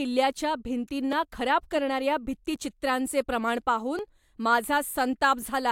किल्ल्याच्या भिंतींना खराब करणाऱ्या भित्तिचित्रांचे प्रमाण पाहून माझा संताप झाला.